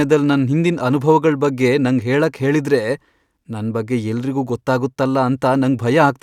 ಸಮ್ಯದಲ್ ನನ್ ಹಿಂದಿನ್ ಅನುಭವಗಳ್ ಬಗ್ಗೆ ನಂಗ್ ಹೇಳಕ್ ಹೇಳಿದ್ರೆ ನನ್ ಬಗ್ಗೆ ಎಲ್ರಿಗೂ ಗೊತ್ತಾಗುತ್ತಲ್ಲ ಅಂತ ನಂಗ್ ಭಯ